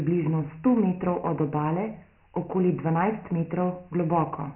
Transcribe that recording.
približno sto metrov od obale okoli dvanajst metrov globoko.